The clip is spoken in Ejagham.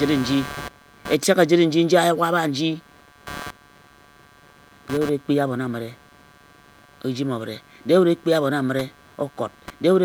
ejǝre nji Etek ejǝre nji a yuk abha nji. Dee wut e kpii abhon amǝre okot. Dee wut